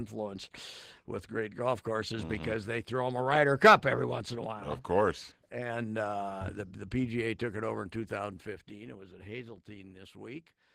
influence with great golf courses mm-hmm. because they throw them a Ryder Cup every once in a while. Of course. And uh, the the PGA took it over in 2015. It was at Hazeltine this week,